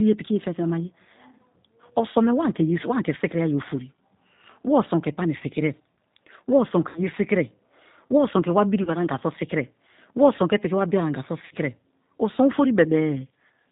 piki ye fiafia ma ye osome wa ani ke sikiri-a ye ofori wa oson ke piki wa bi eri anga so sikirie oson ofori bebe-e